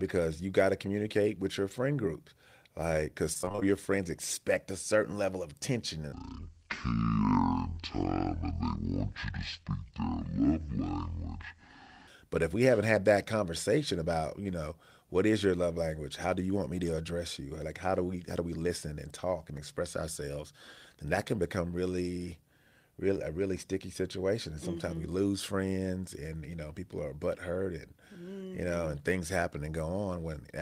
Because you got to communicate with your friend groups. Like, because some of your friends expect a certain level of attention and, and care and time, and they want you to speak their love language. But if we haven't had that conversation about, you know, what is your love language? How do you want me to address you? Like, how do we how do we listen and talk and express ourselves? Then that can become really really a really sticky situation, and sometimes mm-hmm. we lose friends, and you know people are butt hurt, and mm-hmm. you know, mm-hmm. and things happen and go on. When in